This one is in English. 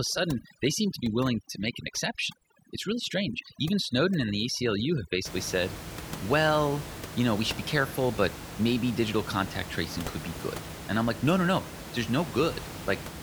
a sudden, they seem to be willing to make an exception. It's really strange. Even Snowden and the ACLU have basically said, well, you know, we should be careful, but maybe digital contact tracing could be good. And I'm like, no, no, no there's no good. Like